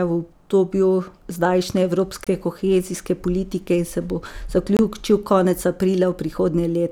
v obdobju zdajšnje evropske kohezijske politike in se bo zaključil konec aprila prihodnje